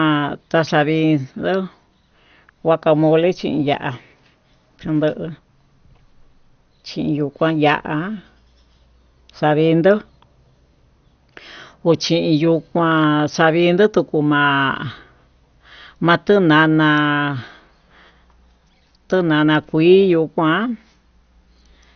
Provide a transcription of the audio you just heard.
kuan taxavii ndó guacamole chin ya'á, kanndó chiyuu kuá ya'á xavindo kuchiyo kuan xavindo, tukuu ma'a natu nana tuu nana kuiyó kuan